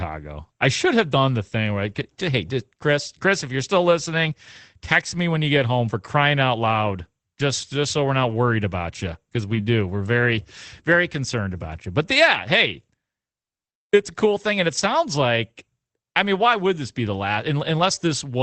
Chicago. I should have done the thing where I could, hey, Chris, Chris, if you're still listening, text me when you get home for crying out loud. Just, just so we're not worried about you because we do. We're very, very concerned about you. But the, yeah, hey, it's a cool thing, and it sounds like. I mean, why would this be the last? Unless this